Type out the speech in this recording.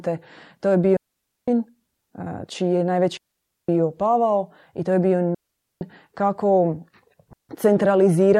To je bio način čiji je najveći bio Pavao i to je bio kako centralizirati